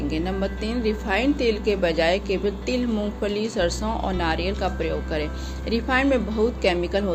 number तीन refined तेल के बजाय केवल तिल मूंगफली सरसों और नारियल का प्रयोग करें रिफाइंड में बहुत केमिकल